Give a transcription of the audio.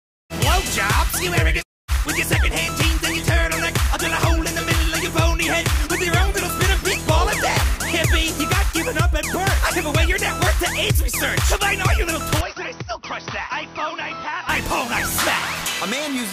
blowjobs? You arrogant. I give away your net worth to AIDS research. Combine all your little toys and I still crush that. iPhone, iPad, iPhone, I smack. A man uses